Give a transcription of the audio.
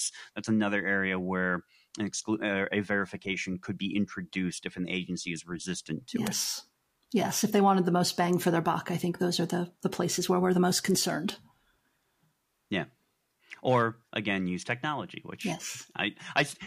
That's another area where an exclu- uh, a verification could be introduced if an agency is resistant to yes. it. Yes, if they wanted the most bang for their buck, I think those are the, the places where we're the most concerned. Yeah or again use technology which yes. I, I